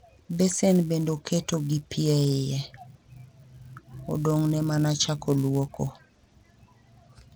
besen bende oketo gi pi eiye. Odong'ne mana chako luoko.